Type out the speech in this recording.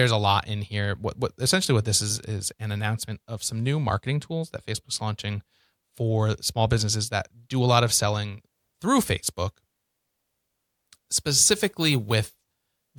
there's a lot in here. What, what essentially what this is is an announcement of some new marketing tools that Facebook's launching for small businesses that do a lot of selling through Facebook, specifically with